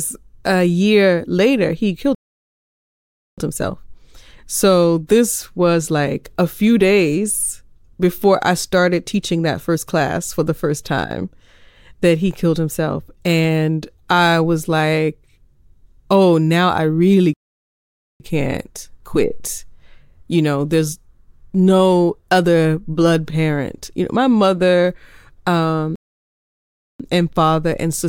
a year later he killed himself. So this was like a few days before I started teaching that first class for the first time that he killed himself. And I was like, oh, now I really can't quit. You know, there's no other blood parent. You know, my mother um, and father and